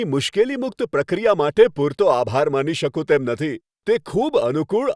મુશ્કેલી મુક્ત પ્રક્રિયા માટે પૂરતો આભાર માની શકું તેમ નથી, તે ખૂબ અનુકૂળ